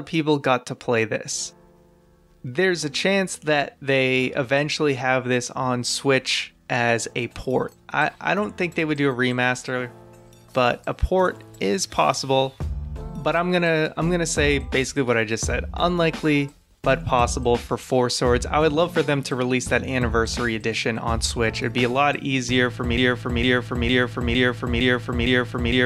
of people got to play this. There's a chance that they eventually have this on Switch as a port. I, I don't think they would do a remaster, but a port is possible. But I'm gonna I'm gonna say basically what I just said. Unlikely, but possible for Four Swords. I would love for them to release that anniversary edition on Switch. It'd be a lot easier for me